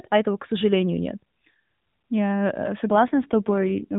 а этого, к сожалению, нет. Я э, согласна с тобой, вот